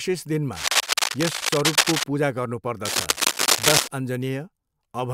विशेष दिनमा यस स्वरूपको पूजा गर्नुपर्दछ, दस अञ्जनेय,